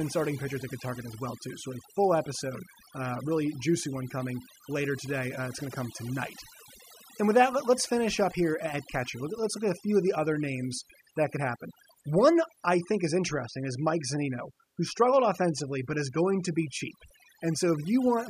then starting pitchers they could target as well too. So a full episode, uh, really juicy one coming later today. Uh, it's going to come tonight. And with that, let's finish up here at catcher. Let's look at a few of the other names that could happen. One I think is interesting is Mike Zunino, who struggled offensively but is going to be cheap. And so if you want